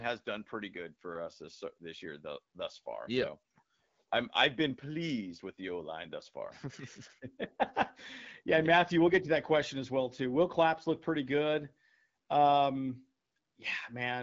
has done pretty good for us this this year the, thus far. Yeah. So I'm I've been pleased with the O line thus far. yeah, and Matthew, we'll get to that question as well too. Will Claps look pretty good? Um, yeah, man,